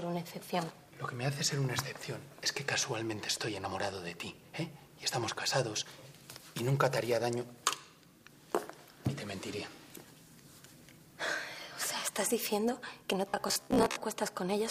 una excepción? Lo que me hace ser una excepción es que casualmente estoy enamorado de ti, ¿eh? Y estamos casados y nunca te haría daño ni te mentiría estás diciendo que no te, no acuestas con ellas